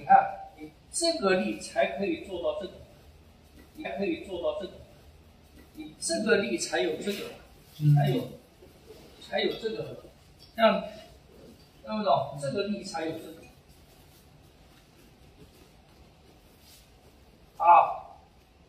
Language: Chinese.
你看你这个力才可以做到这个，你这个力才有这个，才有才有这个，这样，张不总，这个力才有。这个。